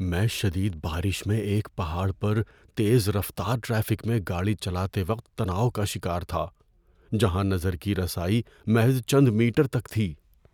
میں شدید بارش میں ایک پہاڑ پر تیز رفتار ٹریفک میں گاڑی چلاتے وقت تناؤ کا شکار تھا جہاں نظر کی رسائی محض چند میٹر تک تھی۔